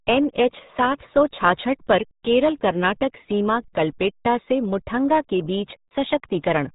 N H सात सौ छाछठ पर केरल कर्नाटक सीमा कलपेट्टा से मुठङ्गा के बीच सशक्तिकरण।